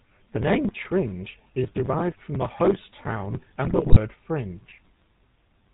The name Tringe is derived from the host town and the word Fringe.